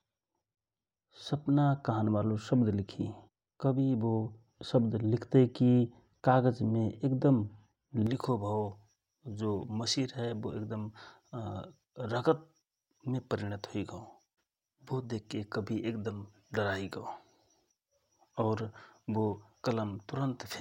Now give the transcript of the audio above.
सपना कहन बालो शब्द लिखि कवि बो शब्द लिखतय कि कागजमे एक दम लिखोभव मसि रहए रगत मे परिणत हुइगौ बो देखके कवि एक दम डराइगौ और बो कलम तुरन्त